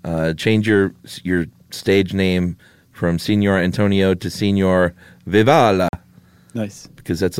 Uh, change your your stage name from Senor Antonio to Senor Vivalla." Nice. Because that's a